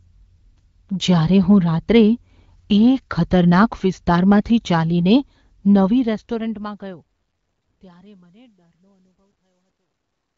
જ્યારે હું રાત્રે એક ખતરનાક વિસ્તારમાંથી ચાલીને નવી રેસ્ટોરન્ટમાં ગયો ત્યારે મને ડરનો અનુભવ થયો હતો.